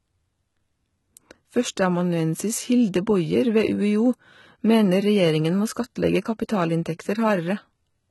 Førsteamanuensis Hilde Bojer ved UiO mener regjeringen må skattlegge kapitalinntekter hardere.